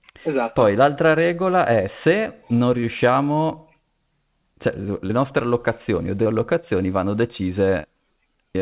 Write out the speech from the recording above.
Esatto. Poi l'altra regola è se non riusciamo, cioè le nostre allocazioni o deallocazioni vanno decise